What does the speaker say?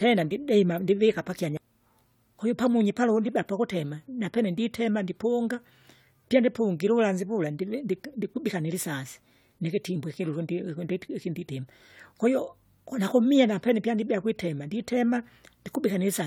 tena ndidema ndivika pakyanya. Kwahiyo pamunyi pala undiba pakutema napene nditema ndipunga, pyanipungile uvulanzi vula ndivi ndiki ndikubika nilisasi, nikitimbwe ikiluku ndie ikinditi ikinditema. Kwahiyo kuna kumie napene pya ndibya kwitema, nditema, ndikubike nisasi